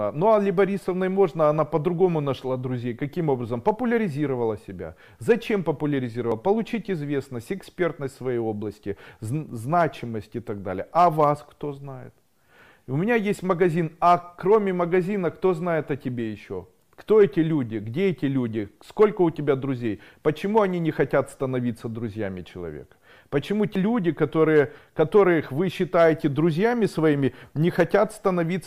Ну Алле Борисовной можно, она по-другому нашла друзей. Каким образом? Популяризировала себя. Зачем популяризировала? Получить известность, экспертность в своей области, значимость и так далее. А вас кто знает? У меня есть магазин, а кроме магазина кто знает о тебе еще? Кто эти люди? Где эти люди? Сколько у тебя друзей? Почему они не хотят становиться друзьями человека? Почему те люди, которые, которых вы считаете друзьями своими, не хотят становиться